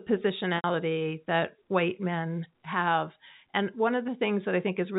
positionality that white men have. And one of the things that I think is